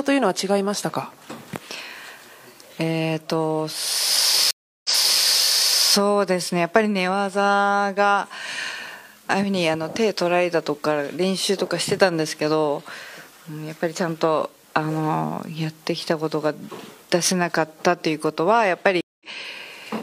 というのは違いましたかえっ、ー、とそうですねやっぱり寝技がああいうふうにあの手取られたとか練習とかしてたんですけどやっぱりちゃんとあのやってきたことが出せなかったということはやっぱり